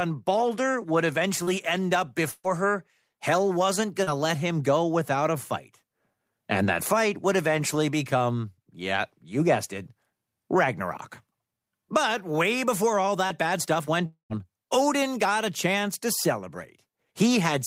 son Balder would eventually end up before her, Hel wasn't going to let him go without a fight. And that fight would eventually become, yeah, you guessed it, Ragnarok. But way before all that bad stuff went down, Odin got a chance to celebrate. He had